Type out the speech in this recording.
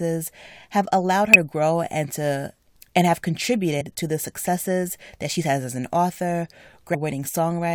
have allowed her to grow and to and have contributed to the successes that she has as an author, winning songwriter,